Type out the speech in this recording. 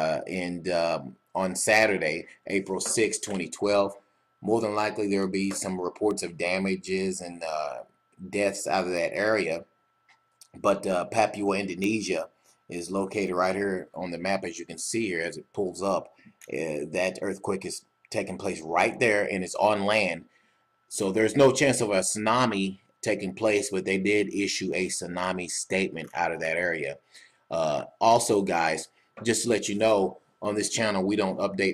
and um, on Saturday, April 6, 2012. More than likely, there will be some reports of damages and uh, deaths out of that area. But uh, Papua, Indonesia is located right here on the map, as you can see here as it pulls up. Uh, that earthquake is taking place right there and it's on land. So there's no chance of a tsunami taking place, but they did issue a tsunami statement out of that area. Uh, also, guys, just to let you know, on this channel, we don't update